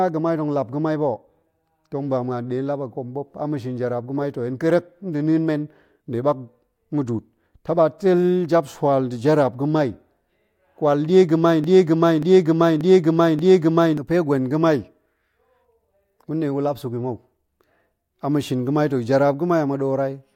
tong lap ga̱mai ba ho, tong ba muan nɗɓ lap a kwamɓop a ma̱ shin jaraap ma̱mai ta̱ hen kerrek nda̱ na̱a̱n men nɗe ɓak mudu'ut taɓa teel japswal nda̱ jaraap ga̱mai kwal ɗie ga̱mai ga̱pe gwen ga̱mai guɗe gulap suk yi mou, amma̱ shin ga̱mai ta̱ jaraap ga̱mai a ma̱ɗoor ai,